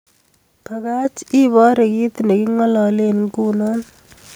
Pakach ipare kiit negingololen nguno